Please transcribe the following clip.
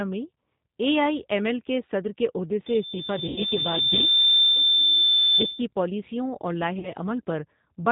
میں A I M L کے صدر کے عہدے سے استعفیٰ دینے کے بعد بھی اس نے اس کی پالیسیوں اور لائحہ عمل پر